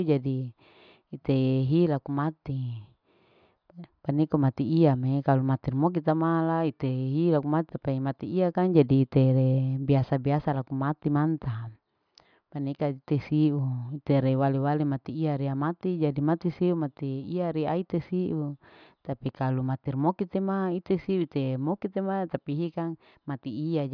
jadi ite hi laku mate paniko mati ia me kalu mater mu kita ma lai te hiya laku mater ma lai te ia kumate pe mati ia kang jadi tere biasa. biaasa laku mati manta paneka te wale. wale mati iya rea mati jdi mati siu mati ria mati siu tapi kalu mater moki te ma iter siu iter moki te ma tapi hi kang mati iya